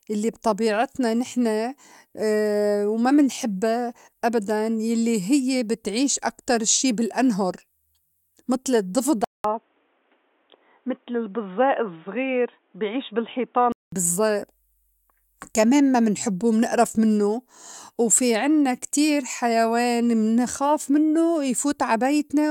الّي بطبيعتنا نحن وما منحبّا أبداً يلّي هيّ بتعيش أكتر الشّي بالأنهُر متل الضّفدْعة، متل البزّائ الزغير بي عيش بالحيطان البزّائ كمان ما منحبّو منأرف مِنّو، وفي عنّا كتير حيوان منخاف منّو يفوت عا بيتنا